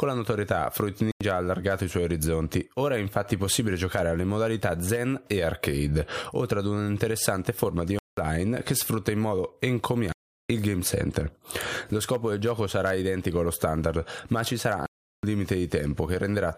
Con la notorietà, Fruit Ninja ha allargato i suoi orizzonti. Ora è infatti possibile giocare alle modalità Zen e Arcade, oltre ad un'interessante forma di online che sfrutta in modo encomiabile il Game Center. Lo scopo del gioco sarà identico allo standard, ma ci sarà limite di tempo che renderà